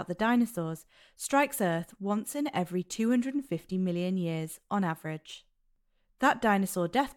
out the dinosaurs strikes Earth once in every 250 million years on average. That dinosaur death